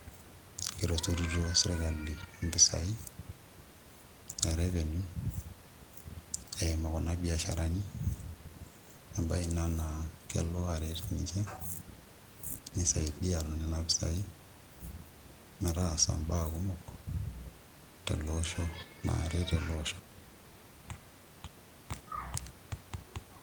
etosotutuo sirkali impisai e revenue eimu kuna biasharani embaye ina naa kelo aret ninche nisaidia tonena pisai metaasa imbaa kumok tele osho naaret ele osho.